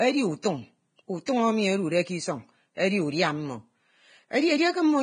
edi utuan̄, utun̄ emi edude ke isọn̄ edi udia mmo edieke mmo